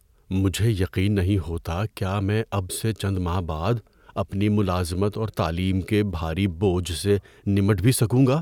مجھے یقین نہیں ہوتا کیا میں اب سے چند ماہ بعد اپنی ملازمت اور تعلیم کے بھاری بوجھ سے نمٹ بھی سکوں گا۔